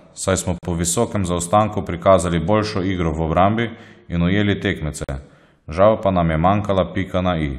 saj smo po visokem zaostanku prikazali boljšo igro v obrambi in ujeli tekmece, žal pa nam je manjkala pika na i.